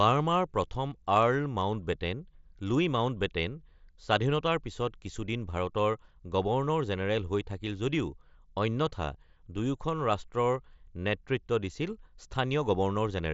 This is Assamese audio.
বাৰ্মাৰ ১ম আৰ্ল মাউণ্টবেটেন, লুই মাউণ্টবেটেন স্বাধীনতাৰ পিছত কিছুদিন ভাৰতৰ গৱৰ্ণৰ জেনেৰেল হৈ থাকিল যদিও অন্যথা দুয়োখন ৰাষ্ট্ৰৰ নেতৃত্ব দিছিল স্থানীয় গৱৰ্ণৰ